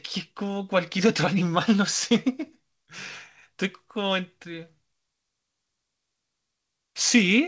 que es como cualquier otro animal, no sé. Estoy como entre... Sí,